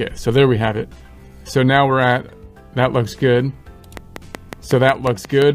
so there we have it so now we're at that looks good so that looks good